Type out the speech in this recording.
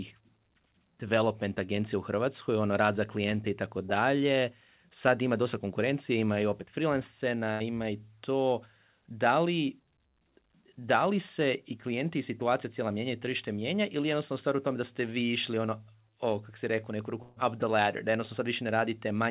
development agencija u Hrvatskoj, ono, rad za klijente i tako dalje, sad ima dosta konkurencije, ima i opet freelance scena, ima i to. Da li, se i klijenti i situacija cijela mijenja i tržište mijenja ili jednostavno stvar u tome da ste vi išli ono o, kako se rekao, neku ruku, ono, up the ladder, da jednostavno sad više ne radite manje